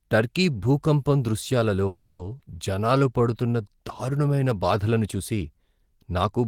Turkey భూకంపం దృశ్యాలలో జనాలు పడుతున్న దారుణమైన బాధలను చూసి నాకు